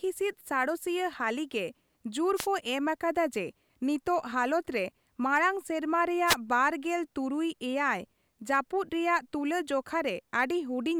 ᱦᱚᱭᱦᱥᱤᱫ ᱥᱟᱬᱮᱥᱤᱭᱟᱹ ᱦᱟᱹᱞᱤᱜᱮ, ᱡᱩᱨ ᱠᱚ ᱮᱢ ᱟᱠᱟᱫᱟ ᱡᱮ ᱱᱤᱛᱚᱜ ᱦᱟᱞᱚᱛ ᱨᱮ ᱢᱟᱲᱟᱝ ᱥᱮᱨᱢᱟ ᱨᱮᱭᱟᱜ ᱵᱟᱨ ᱜᱮᱞ ᱛᱩᱨᱩᱭ/ᱮᱭᱟᱭ ᱡᱟᱹᱯᱩᱫ ᱨᱮᱭᱟᱜ ᱛᱩᱞᱟᱹᱡᱷᱚᱠᱷᱟ ᱨᱮ ᱟᱹᱰᱤ ᱦᱩᱰᱤᱧ